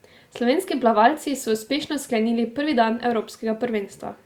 Slovenski plavalci so uspešno sklenili prvi dan evropskega prvenstva.